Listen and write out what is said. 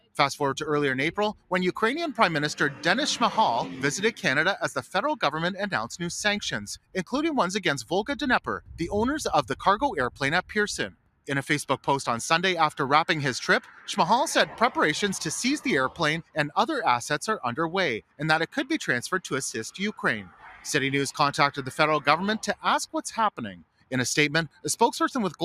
Fast forward to earlier in April, when Ukrainian Prime Minister Denis Shmyhal visited Canada as the federal government announced new sanctions, including ones against Volga Dnepr, the owners of the cargo airplane at Pearson. In a Facebook post on Sunday after wrapping his trip, Shmyhal said preparations to seize the airplane and other assets are underway and that it could be transferred to assist Ukraine. City News contacted the federal government to ask what's happening. In a statement, a spokesperson with